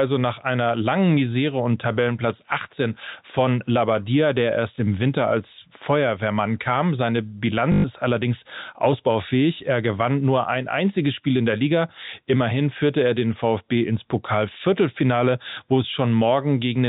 also nach einer langen Misere und Tabellenplatz 18 von Labbadia, der erst im Winter als Feuerwehrmann kam. Seine Bilanz ist allerdings ausbaufähig. Er gewann nur ein einziges Spiel in der Liga. Immerhin führte er den VfB ins Pokalviertelfinale, wo es schon morgen gegen den